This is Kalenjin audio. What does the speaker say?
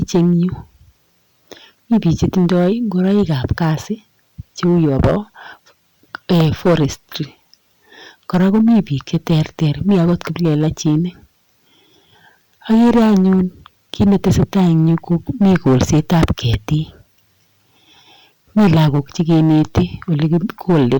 eng yu, mi piich che tindoi ngoroikab kazi cheu yo bo um forestry, kora komi piik che terter, mi akot kiplelachinik, akere anyun kiit ne tesetai eng yu ko mi kolsetab ketik, mi lagok che keneti ole kikolderoi